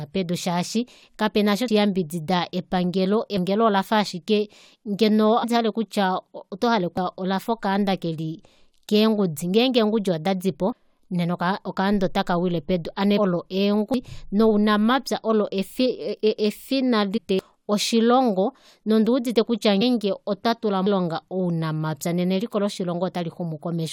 pedu shaashi kapena aasho yambidida epangelo epangelo olafa aashike ngeno ohandi hale okutya oto hale kutya olafa okaanda keli keengudi ngeenge eengudi oda dipo nena okaanda ota kawile pedu hano olo eengudi nounamapya olo efina e- e efina likwete oshilongo nonduudite kutya ngeenge otwa tula moilonga ounamapya nena eliko loshilongo ota lixumu komesho